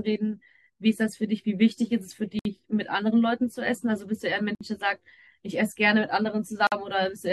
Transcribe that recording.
reden? Wie ist das für dich? Wie wichtig ist es für dich, mit anderen Leuten zu essen? Also bist du eher ein Mensch, der sagt, ich esse gerne mit anderen zusammen oder bist du